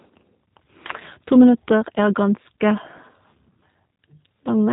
To minutter er ganske lange.